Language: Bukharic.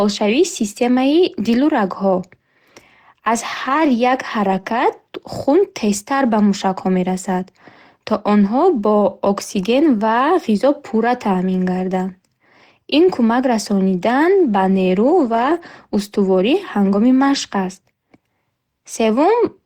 фаъолшавии системаи дилу рагҳо. Аз ҳар як ҳаракат хун тезтар ба мушакҳо мерасад то онҳо бо оксиген ва ғизо пурра таъмин гарданд. Ин кӯмакрасонидан ба нерӯ ва устувории ҳангоми машқ аст. Севум